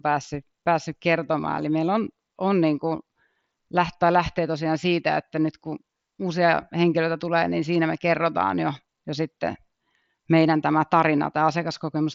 päässyt päässyt kertomaan. Eli meillä on, on niin kuin, lähtee, lähtee tosiaan siitä, että nyt kun uusia henkilöitä tulee, niin siinä me kerrotaan jo, jo sitten meidän tämä tarina, tämä asiakaskokemustarina